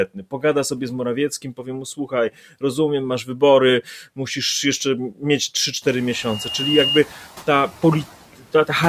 Pogada sobie z Morawieckim, powiem mu, słuchaj, rozumiem, masz wybory, musisz jeszcze mieć 3-4 miesiące, czyli jakby ta, ta, ta